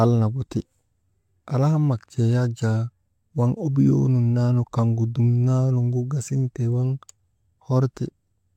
tal nagu ti, alaamak jee yak jaa waŋ obiyoo nun naanu kaŋgu dumnaanuŋgu gasiŋtee waŋ horti,